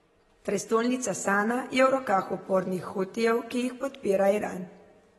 Prestolnica Sana je v rokah upornih Hutijev, ki jih podpira Iran.